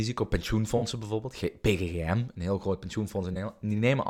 risico, pensioenfondsen bijvoorbeeld, G PGGM, een heel groot pensioenfonds in Nederland, die nemen